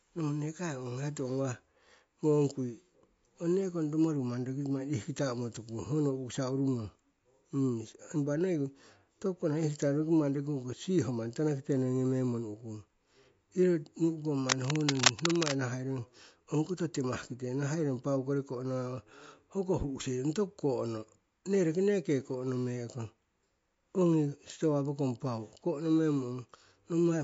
nohungong nekai onghiya tiwongawah ngongkui ong nekong rumaru manni roki manni ihkita'mo tukung hono u'kisa urumong. Impa noiko tokuko nahah ihkita roki ongko siho manni tanakite noi ngomem'onu'kung. impa manni nommai nahairong ongkoto timah kite nahairong paukori ko'nangang hoko hu'se ong toku ko'no nee roki neekee ko'nome'kong ongi stoa pokong pau ko'nomem'o